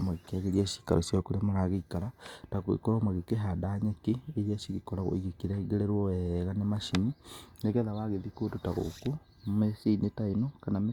magĩkĩagĩaria ciikaro ciao kũrĩa maragĩikara, ta gũgĩkorwo magĩkĩhanda nyeki, iria cigĩkoragwo igĩkĩrengererwo wega nĩ macini, nĩgetha wagĩthiĩ kũndũ ta gũkũ miciĩ-inĩ ta ĩno, kana